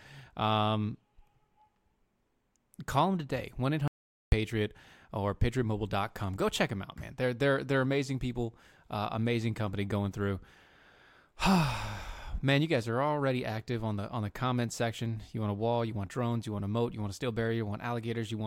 Um, call them today, 1-800-A-PATRIOT or patriotmobile.com. Go check them out, man. They're, they're, they're amazing people, uh, amazing company going through. Man, you guys are already active on the on the comment section. You want a wall, you want drones, you want a moat, you want a steel barrier, you want alligators, you